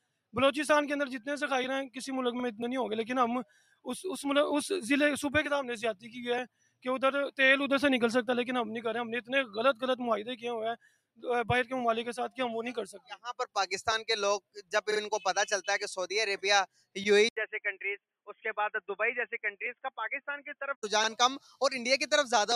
बलोचिस्तान के अंदर जितने से खाई हैं किसी मुल्क में इतने नहीं होंगे लेकिन हम उस उस मुल्क उस ज़िले सूबे के हमने ज्यादा की है कि उधर तेल उधर से निकल सकता है लेकिन हम नहीं कर रहे हमने इतने गलत गलत माहदे किए हुए हैं बाहर के ममालिक के साथ कि हम वो नहीं कर सकते यहाँ पर पाकिस्तान के लोग जब इनको पता चलता है कि सऊदी अरेबिया यू जैसे कंट्रीज़ उसके बाद दुबई जैसे कंट्रीज़ का पाकिस्तान की तरफ रुझान कम और इंडिया की तरफ ज़्यादा